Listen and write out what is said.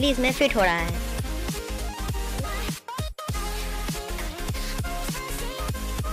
इसमें फिट हो रहा है